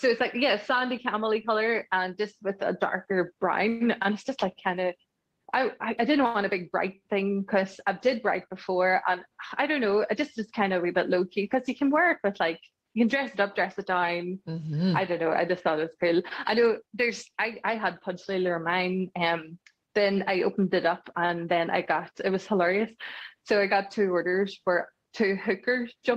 it's like yeah, sandy camely color, and just with a darker brown, and it's just like kind of. I, I didn't want a big bright thing because I did bright before, and I don't know, I just is kind of a wee bit low key because you can wear it with like you can dress it up, dress it down. Mm-hmm. I don't know. I just thought it was cool. I know there's I I had Punch Lila mine. Um, then I opened it up and then I got it was hilarious. So I got two orders for two hooker